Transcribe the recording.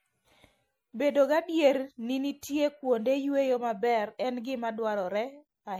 Bedo gadier ni nitie kuonde yueyo maber en gima dwarore